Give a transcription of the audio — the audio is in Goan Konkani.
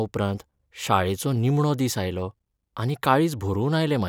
उपरांत शाळेचो निमणो दीस आयलो आनी काळीज भरून आयलें म्हाजें.